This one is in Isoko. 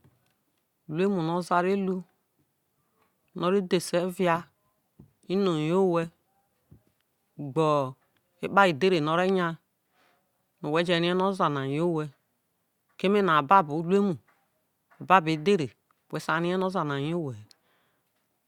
uwemu no oza ore ru, no re odhese via, ino o you owhe, gbe epao idhere no re nya, no whe je ro ne no oza na you owhe, keme no ababo uruemu whe sai rie no oza na o you whe he,